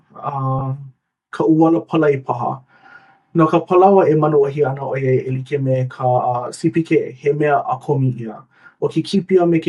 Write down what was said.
uh ka ʻuala palai paha. No ka palaoa e manuahi ana ʻoiai e like me uh CPK he mea ʻākomi ʻia. ʻo ke kipi me ke